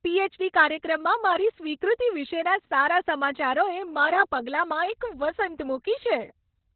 PhD. કાર્યક્રમમાં મારી સ્વીકૃતિ વિશેના સારા સમાચારોએ મારા પગલામાં એક વસંત મૂકી છે.